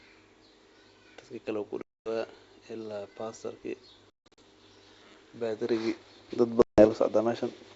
dadkikale udawa ila pastor kii. Dadbadhan lasocda meshan